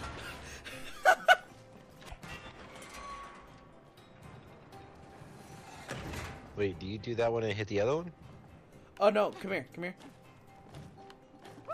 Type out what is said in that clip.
Wait, do you do that one and hit the other one? Oh no, come here, come here.